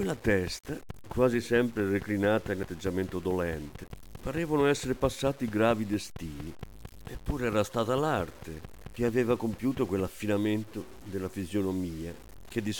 quella testa, quasi sempre reclinata in atteggiamento dolente, Parevano essere passati gravi destini. Eppure era stata l'arte che aveva compiuto quell'affinamento della fisionomia che di